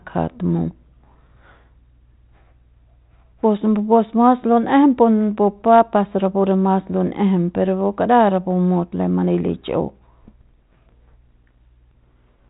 nakjat mut pus pus mas lun'ejem pun pu papas rapu re mas lun'ejem per rapu kara rapu mut lem mani lich'u.